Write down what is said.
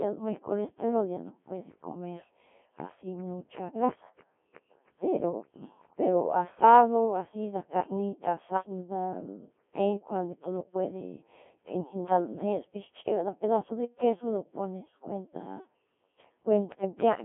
ya lame colesterol ya no puede comer asi mucha grasa pero pero asado asi nda carnita asada le pues lo puede nda landejeuts nda kampiey xtchi nda pedazo de queso lo pones kuent kuenta kampieyp